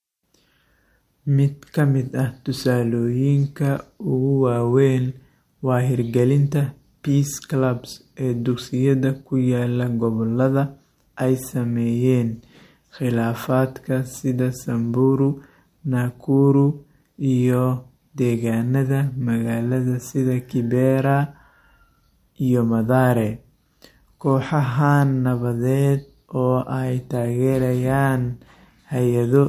Mid kamiid ah tusaloyinka ugu wawen waa in dira galinta peace club ee dugsiyaada kuyala ee gobolada ee sameyen qilafadkasi si sanburu nakuru iyo deganaada magalaada sitha kidera iyo madhare koxahan nawaded oo ee tagerayan hadiyado